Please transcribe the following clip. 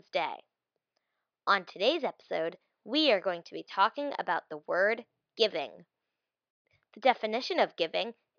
day. On today's episode, we are going to be talking about the word giving. The definition of giving